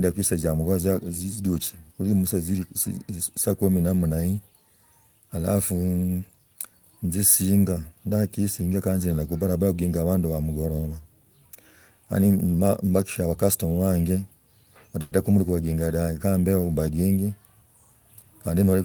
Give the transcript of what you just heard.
saa chanje jibaa nichidushe, saa kumi namnahii, halafs nzisinynjilami kisua, ndakaesinga, kanjenda khubarabara khukinga abandu amugoroba yani mava embakisha bacustomer bange bateta kumula kubaginja dabe ka mbihu mbaginge, khandi nyulzku